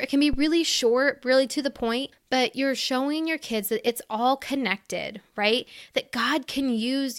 it can be really short, really to the point, but you're showing your kids that it's all connected, right? That God can use